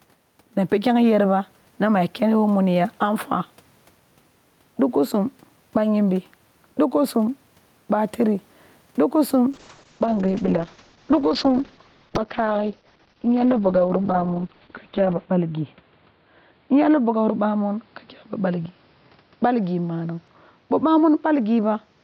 bikyan yer ba, na ma yak yeni muniya afa dukusum bayimbi dukusum ba tiri, chukusum ba nge bita dukusun ba kaghi nyalli bugha wuri bamunka kya ba bal gi nyalli bugha wuri bamun ka kya ba balgi. Balgi manang bo bamun balgi ba,